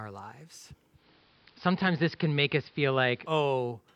our lives, sometimes this can make us feel like, oh,